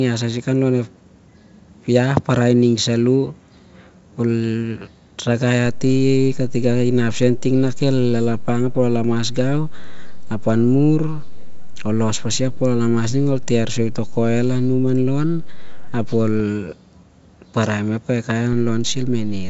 ias- aisi kan lon ep iah, parai ning saloh ap ol ragai ati tuksen ting na i lalapang a polon lamas gau. Api an mur, ol los pasi a polon lamas ning ap ol ter soi num ap wel an- lon ap ol parai mah ep kaikai lon a polon lamas na ki mene'r.